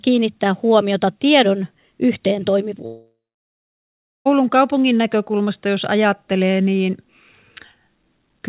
kiinnittää huomiota tiedon yhteen toimivuuteen. Oulun kaupungin näkökulmasta, jos ajattelee, niin